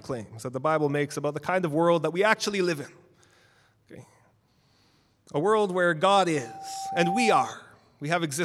claims that the Bible makes about the kind of world that we actually live in. Okay. A world where God is and we are. We have